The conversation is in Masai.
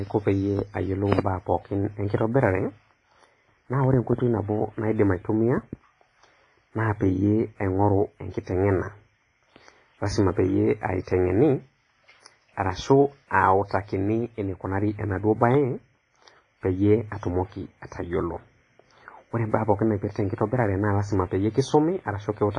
enaiko peyie ayiolou imbaa pooki enkitobirare, naa ore enkoitoi nabo naidim aitumia naa peyie aingoru enkitengena. Lasima peyie aitengeni ashu aautakini enaikunari enaduo bae peyie etumoki atayiolo. Ore mpaa pooki naipirta enlitobirare naa lasima peyie kiutakini